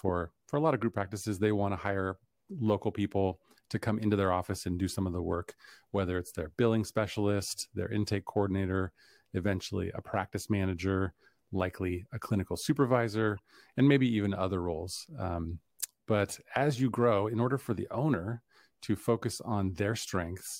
for for a lot of group practices, they want to hire local people to come into their office and do some of the work, whether it's their billing specialist, their intake coordinator, eventually a practice manager, likely a clinical supervisor, and maybe even other roles. Um, but as you grow, in order for the owner to focus on their strengths